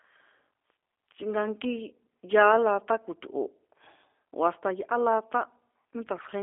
tsꞌinkankí yaá lata co̱tꞌo̱ o̱ hasta yꞌá laṭa mé tsꞌaxrje